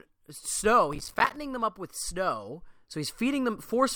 Snow. He's fattening them up with snow. So he's feeding them, force